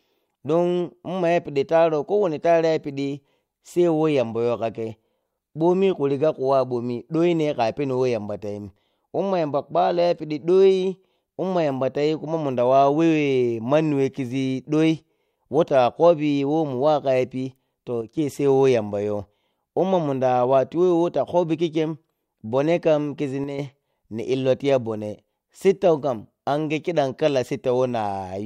don in mayapidi tarou ko wanni taran yapiɗi sai whei yammbayo ka khei nboni khe noga ku wa mbomi doine ka penni whei yanba tayin bomma yamba kwaam yapidi doi inma yamba tayi kuma munda wawwu whe manni whe kizi doi weta kbi who manni whe kizi doi weta kobi who muwaw kayapi toh kei sai whe yambayo, bho ma munda wattu wewota kobi kikkei mbonne kam kizi ne, ni illo tiya mbone, sittaukam angiye kala sittau wona